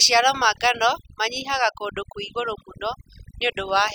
Maciaro ma mangano manyihaga kũndũ kwĩ ĩgũrũ mũno nĩũndũ wa